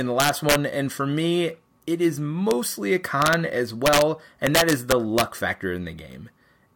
the last one and for me it is mostly a con as well, and that is the luck factor in the game